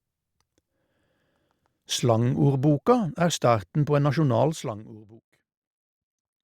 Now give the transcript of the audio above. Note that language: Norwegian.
Slangordboka er starten på en nasjonal slangordbok.